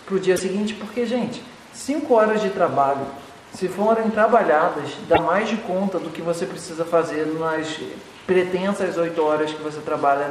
para o dia seguinte, porque, gente, cinco horas de trabalho, se forem trabalhadas, dá mais de conta do que você precisa fazer nas pretensas oito horas que você trabalha